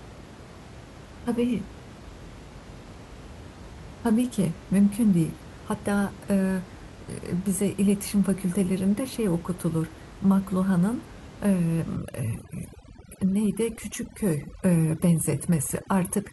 tabii, tabii ki mümkün değil. Hatta e, e, bize iletişim fakültelerinde şey okutulur. McLuhan'ın e, e, neydi? Küçük köy e, benzetmesi. Artık